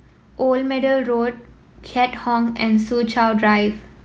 Old Middle Road Keat Hong and Soo Chow Drive